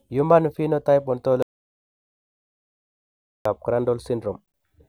Human Phenotype Ontology ab Crandall syndrome